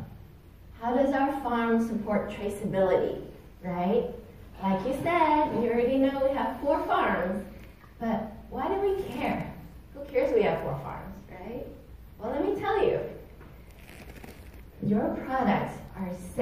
how does our farm support traceability? right? Like you said, you already know we have four farms, but why do we care? Who cares we have four farms, right? Well, let me tell you, your products are